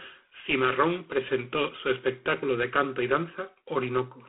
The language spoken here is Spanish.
Cimarrón presentó su espectáculo de canto y danza "Orinoco".